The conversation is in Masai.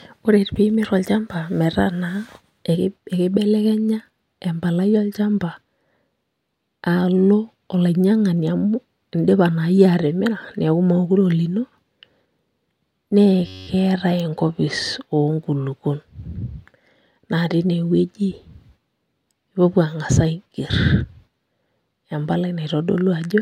Ore piimirr olchamba metaa naa ekibelekenya empalai olchamba alo olainyiang'ani amu indipa naa iyie atimiri meekure aa olino naa keetae enkopis oonkulukuon naa tineweuji ipuopuo ang'as aigerr empalai naitodolu ajo